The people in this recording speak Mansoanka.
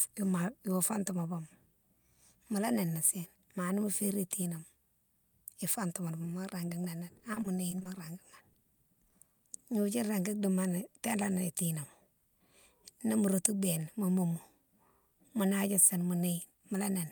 ma wo fontouma bougma mola noné séne, ma nimo férine itiné ma ifontouma bougma mo wa régui noné hanne mo néyine mo wa régui noné. Nire fé régui dimoni talé mo tinama ni mo rotou bénan mo moumou mo nadjé sini mo néhine mola noné